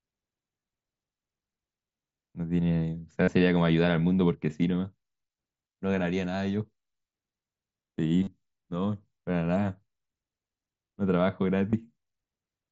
no tiene, o sea, sería como ayudar al mundo porque sí, nomás. No ganaría nada yo. Sí, no, para nada. No trabajo gratis.